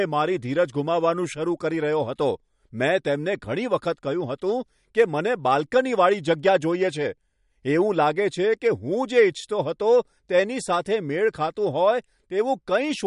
મારી ધીરજ ગુમાવવાનું શરૂ કરી રહ્યો હતો. મેં તેમને ઘણી વખત કહ્યું હતું કે મને બાલ્કનીવાળી જગ્યા જોઈએ છે. એવું લાગે છે કે હું જે ઇચ્છતો હતો તેની સાથે મેળ ખાતું હોય તેવું કંઈ